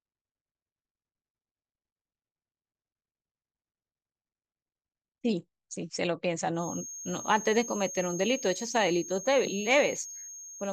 Sí, sí, se lo piensa, no, no, antes de cometer un delito, de hecho, hasta delitos de- leves, por lo menos los ladroncillos por